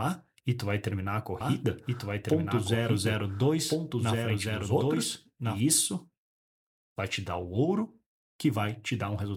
e tu vai terminar a corrida 0.002 na frente dos outros e isso vai te dar o ouro, que vai te dar um